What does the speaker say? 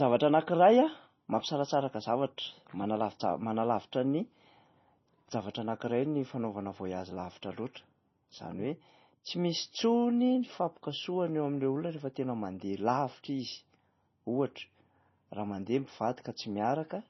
zavatra anankiray mampisaratsaraka zavatra manalavija- manalavitran'ny javatra anankiray ny fanaovana voyage lavitra loatra, izany hoe tsy misy intsony ny fifampikasohana eo amin'ireo olona rehefa tena mandeha lavitra izy. Ohatra raba mandeha ny mpivady ka tsy miaraka